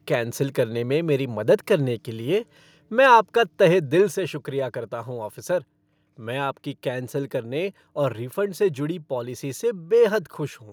Cancel करने में मेरी मदद करने के लिए, मैं आपका तहेदिल से शुक्रिया करता हूँ, ऑफ़िसर, मैं आपकी कैंसिल करने और रिफ़ंड से जुड़ी पॉलिसी से बेहद खुश हूँ।